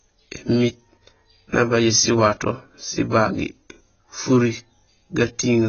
Émiit nébajé siwato sibagiir furi, gatiŋee